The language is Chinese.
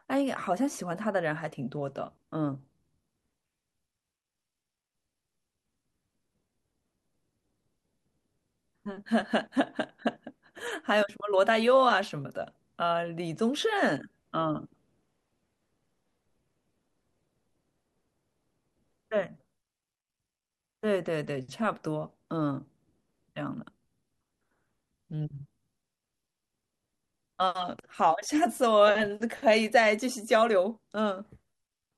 哎，好像喜欢他的人还挺多的，嗯，还有什么罗大佑啊什么的，呃，李宗盛，嗯。对。对对对，差不多，嗯，这样的，嗯，嗯，好，下次我们可以再继续交流，嗯